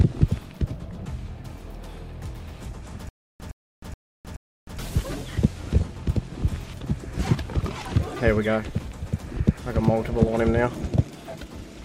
There we go. I got multiple on him now.